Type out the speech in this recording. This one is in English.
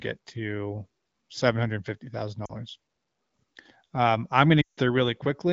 get to seven hundred fifty thousand um, dollars. I'm going to there really quickly,